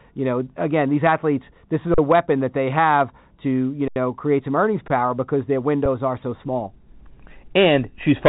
you know again these athletes, this is a weapon that they have to you know create some earnings power because their windows are so small. And she's